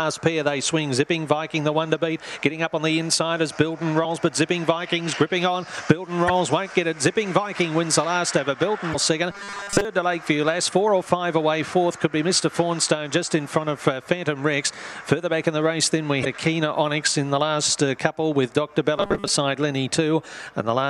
last pair. They swing. Zipping Viking the one to beat. Getting up on the inside as Bilton Rolls. But Zipping Vikings gripping on. Bilton Rolls won't get it. Zipping Viking wins the last over. Bilton second. Third to Lakeview last Four or five away. Fourth could be Mr. Fawnstone just in front of uh, Phantom Rex. Further back back in the race then we Akina Onyx in the last uh, couple with Dr. Bella Riverside Lenny 2 and the